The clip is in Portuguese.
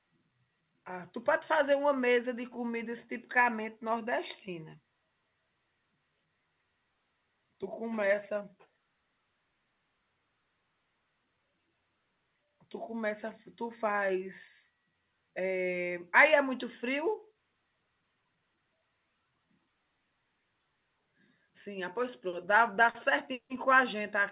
Ah, tu pode fazer uma mesa de comidas tipicamente nordestina. Tu começa, tu começa, tu faz. eh, Aí é muito frio? Sim, ah, pois pronto, dá, dá certinho com a gente